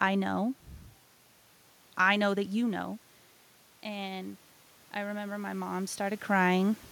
I know. I know that you know. And I remember my mom started crying